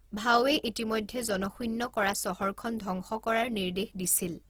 ভাউৱে ইতিমধ্যে জনশূন্য কৰা চহৰখন ধ্বংস কৰাৰ নিৰ্দেশ দিছিল।